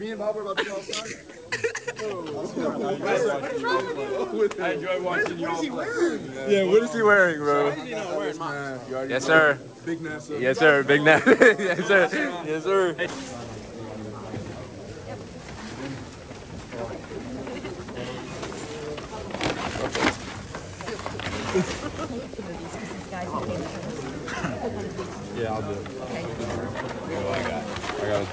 Me and Bob were about to go outside. I enjoy watching you all play. Yeah, what is he wearing, bro? Yes, sir. Big NASA. Yes, sir. Big NASA. Yes, sir. Yes, sir. Yeah, I'll do it. Okay. What I got? I got